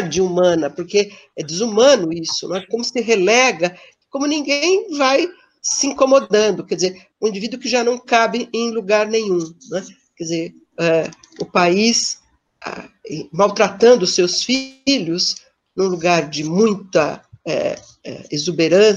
humana, porque é desumano isso, não é? como se relega, como ninguém vai se incomodando, quer dizer, um indivíduo que já não cabe em lugar nenhum, né? quer dizer, é, o país a, maltratando seus filhos num lugar de muita é, é, exuberância,